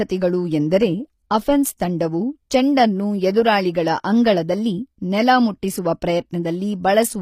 ಪದ್ಧತಿಗಳು ಎಂದರೆ ಅಫೆನ್ಸ್‌ ತಂಡವು ಚೆಂಡನ್ನು ಎದುರಾಳಿಗಳ ಅಂಗಳದಲ್ಲಿ ನೆಲ ಮುಟ್ಟಿಸುವ ಪ್ರಯತ್ನದಲ್ಲಿ ಬಳಸುವ